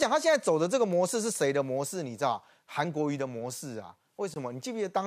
讲，他现在走的这个模式是谁的模式？你知道，韩国瑜的模式啊？为什么？你记不记得当